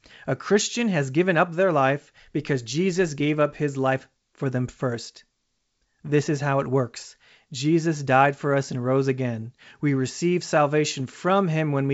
a Christian has given up their life because Jesus gave up his life for them first. This is how it works. Jesus died for us and rose again. We receive salvation from him when we